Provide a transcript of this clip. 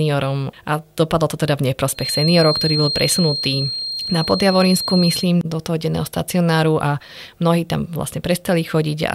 seniorom a dopadlo to teda v neprospech seniorov, ktorý bol presunutý na Podjavorinsku, myslím, do toho denného stacionáru a mnohí tam vlastne prestali chodiť